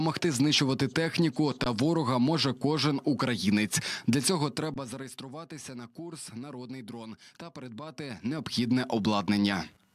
допомогти знищувати техніку та ворога може кожен українець. Для цього треба зареєструватися на курс Народний дрон та передбати необхідне обладнання.